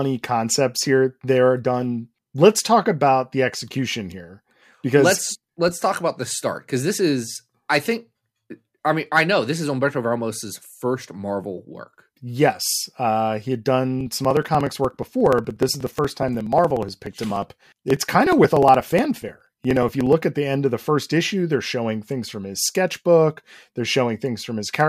concepts here. They are done. Let's talk about the execution here because let's let's talk about the start because this is I think I mean I know this is Humberto Ramos's first Marvel work. Yes, uh, he had done some other comics work before, but this is the first time that Marvel has picked him up. It's kind of with a lot of fanfare. You know, if you look at the end of the first issue, they're showing things from his sketchbook, they're showing things from his